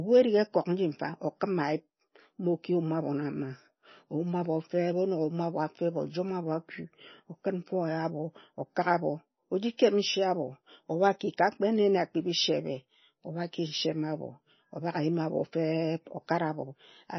ebhu erig ekok nji fa, okhim ayip mma oki yume abhon ama, oyume abho feeb, onog oyume abho feb, ojome abho aku, okhin nfo abho okak abho, oji keb nshe abho obhaki ka kpe en en akpu bishe ebhe, o ki nshe mma abho, obhag eyim abho feeb okara bho, a